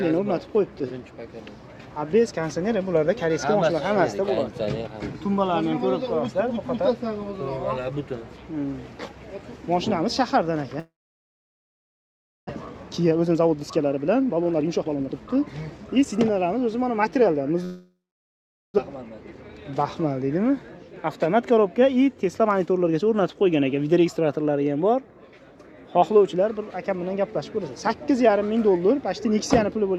paketini o'rnatib qo'yibdi. 4 paketini. обвес konditsioner bularda koreysga o'xshaydi hammasida bo'ladi tumbalarni ham ko'rib turasizlar faqat tumbalar butun hmm. moshinamiz shahardan ekan kia o'zini zavod diskalari bilan balonlar yumshoq balonlar turibdi и sidinalarimiz o'zi mana materialdan baxmal deydimi avtomat korobka и tesla monitorlargacha o'rnatib qo'ygan ekan videoregistratorlari ham bor xohlovchilar bir akam bilan gaplashib ko'rasiz sakkiz yarim ming dollar почти nexiyani puli